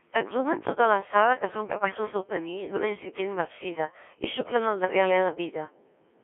Exhumen tota la saba que són capaços d'obtenir d'una incipient marcida i xuclen el darrer alé de vida.